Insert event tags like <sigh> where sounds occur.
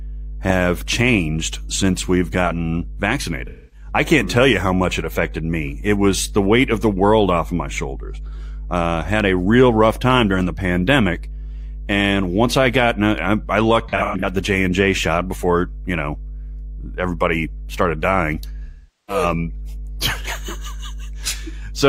have changed since we've gotten vaccinated. I can't mm-hmm. tell you how much it affected me. It was the weight of the world off of my shoulders. Uh, had a real rough time during the pandemic, and once I got, I, I lucked out and got the J and J shot before you know everybody started dying. Um, <laughs> so